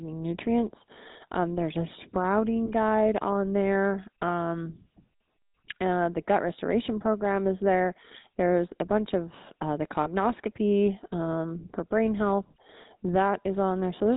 nutrients um, there's a sprouting guide on there um, uh, the gut restoration program is there. There's a bunch of uh, the cognoscopy um, for brain health that is on there. So there's